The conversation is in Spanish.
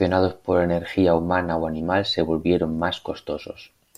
accionados por energía humana o animal se volvieron más costosos.